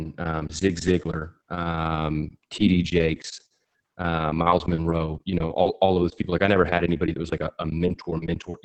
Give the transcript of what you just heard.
um, Zig Ziglar, um, TD Jakes, uh, Myles Munroe. You know, all all of those people. Like I never had anybody that was like a, a mentor mentor